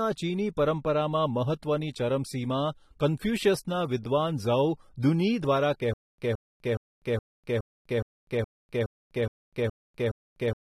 ચીની પરંપરામાં મહત્ત્વની ચરમસીમા કંફ્યુસીયસના વિધ્વાન ઝૌ દુન્યી દ્વારા કહેવાયું